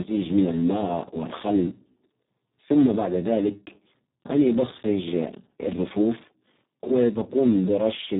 الصوديوم مع موية. وحطه على الأوساخ. اتركه لساعة. بعدين، امسح السطح